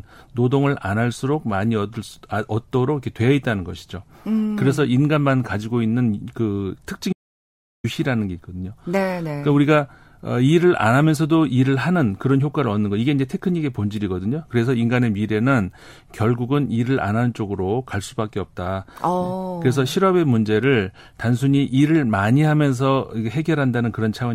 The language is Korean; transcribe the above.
노동을 안 할수록 많이 얻을 수, 아, 얻도록 이렇게 되어 있다는 것이죠. 음. 그래서 인간만 가지고 있는 그 특징 유희라는게 있거든요. 네, 네. 그러니까 우리가 어, 일을 안 하면서도 일을 하는 그런 효과를 얻는 거 이게 이제 테크닉의 본질이거든요. 그래서 인간의 미래는 결국은 일을 안 하는 쪽으로 갈 수밖에 없다. 오. 어. 네. 그래서 실업의 문제를 단순히 일을 많이 하면서 해결한다는 그런 차원이